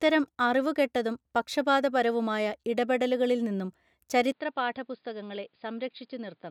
ഇത്തരം അറിവു കെട്ടതും പക്ഷപാത പരവുമായ ഇടപെടലുകളിൽ നിന്നും ചരിത്ര പാഠപുസ്തകങ്ങളെ സംരക്ഷിച്ചു നിർത്തണം